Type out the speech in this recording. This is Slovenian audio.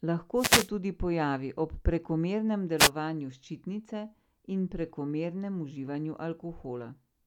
Lahko se tudi pojavi ob prekomernem delovanju ščitnice in prekomernem uživanju alkohola.